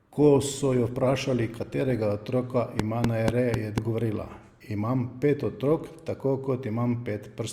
Ko so jo vprašali, katerega otroka ima najraje, je odgovorila: 'Imam pet otrok, tako kot imam pet